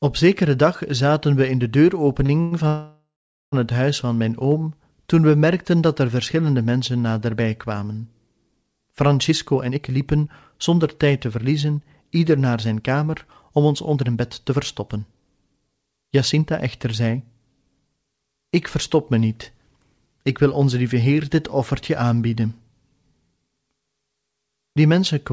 Op zekere dag zaten we in de deuropening van het huis van mijn oom, toen we merkten dat er verschillende mensen naderbij kwamen. Francisco en ik liepen, zonder tijd te verliezen, ieder naar zijn kamer om ons onder een bed te verstoppen. Jacinta echter zei: Ik verstop me niet. Ik wil onze lieve Heer dit offertje aanbieden. Die mensen